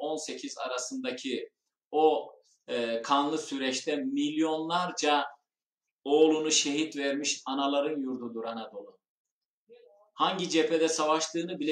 arasındaki o e, kanlı süreçte milyonlarca oğlunu şehit vermiş anaların yurdudur Anadolu. Hangi cephede savaştığını bile